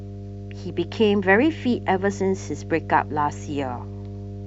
he became very fit ever since his break up last year